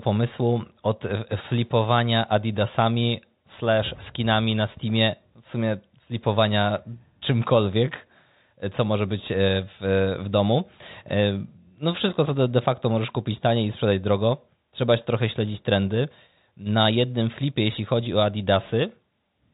pomysłu, od e, flipowania Adidasami slash skinami na Steamie, w sumie flipowania czymkolwiek, co może być w, w domu. No wszystko, co de facto możesz kupić taniej i sprzedać drogo. Trzeba trochę śledzić trendy. Na jednym flipie, jeśli chodzi o Adidasy,